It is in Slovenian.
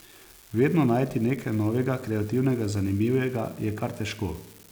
Vedno najti nekaj novega, kreativnega, zanimivega, je kar težko.